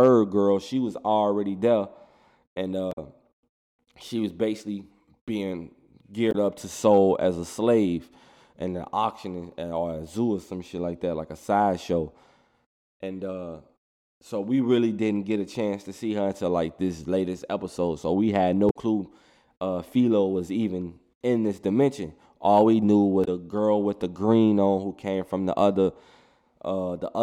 bird girl, she was already there, and uh, she was basically being geared up to sell as a slave, in an auction or a zoo or some shit like that, like a sideshow. And uh, so we really didn't get a chance to see her until like this latest episode. So we had no clue uh, Filo was even in this dimension. All we knew was the girl with the green on who came from the other uh, the